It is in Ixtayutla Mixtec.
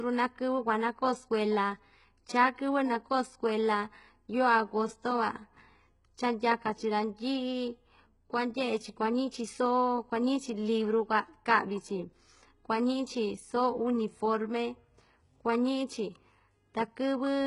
na kɨvɨ kuanako skuela chaa kɨvɨ nakó skuela yoo agosto va chandyaka‑chi randyi'i kuandye'e‑chi kuañi'i‑chi soo kuañi'i‑chi libru kua ka'vi‑chi kuañi'i‑chi soo uñiforme kuañi'i‑chi takɨvɨ